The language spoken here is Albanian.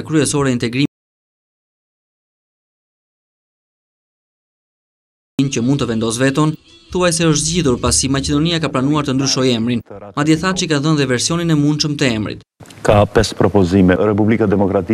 kryesore e integrimit Greqinë që mund të vendos veton, thuaj se është zgjidhur pasi Maqedonia ka planuar të ndryshojë emrin. Madje Saçi ka dhënë dhe versionin e mundshëm të emrit. Ka pesë propozime: Republika Demokratike